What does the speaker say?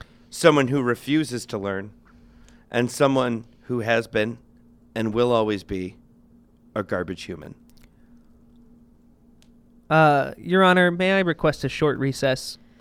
someone who refuses to learn, and someone who has been and will always be a garbage human. Uh, Your Honor, may I request a short recess?